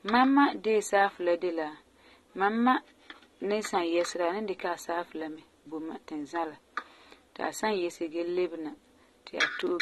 Mam ma deo saafi la de la mam ma ni san yɛsera a ni dikɛ a saafi la mɛ bo mam ti n zala, ti a san yese gee lebe na, ti a to'ege